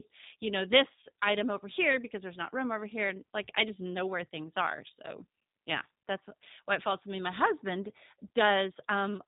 you know this item over here because there's not room over here and like i just know where things are so yeah that's what falls to me. My husband does um,